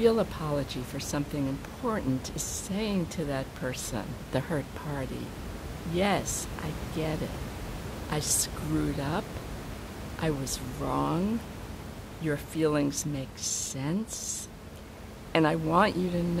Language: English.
real apology for something important is saying to that person, the hurt party, Yes, I get it. I screwed up. I was wrong. Your feelings make sense. And I want you to